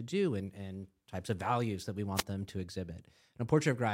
do and, and types of values that we want them to exhibit. And a portrait of